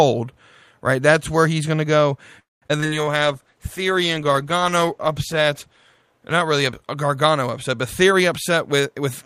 gold. Right? That's where he's going to go. And then you'll have Theory and Gargano upset. Not really a Gargano upset, but Theory upset with with